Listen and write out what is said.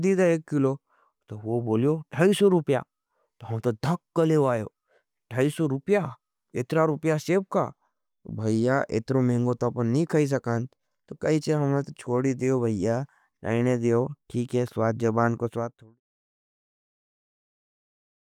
दा एक किलो, तो वो बोलियो धाईशो रूपया तो मैं तो धक कले वायो, धाईशो रूपया? एत्रा रूपया सेब का। भाईया, एत्रो महिंगो तो आपने नहीं कही सकाँ तो कही चे, मैंने तो छोड़ी देओ भाईया, नहीं देओ ठीक हज स्वाद जबान को स्वाद थोड़ी देर को, पर धाईशो रूपया थोड़ी नहीं